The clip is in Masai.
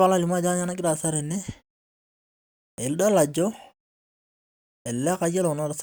alimu ajo kanyiio nagira aasa tene, nidol ajo ale ilpayen okuna